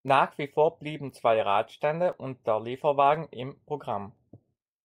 Nach wie vor blieben zwei Radstände und der Lieferwagen im Programm.